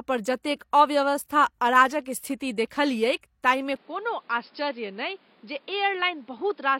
पर जतेक अव्यवस्था, अराजक स्थिति देखलियैक ताहिमे कोनो आश्चर्य नहि जे एयरलाइन बहुत रास